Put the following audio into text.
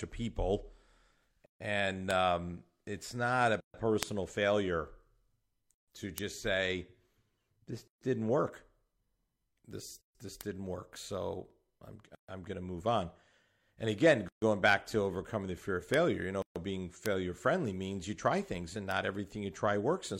of people and um, it's not a personal failure to just say this didn't work. This this didn't work. So I'm I'm going to move on. And again, going back to overcoming the fear of failure, you know, being failure friendly means you try things and not everything you try works. And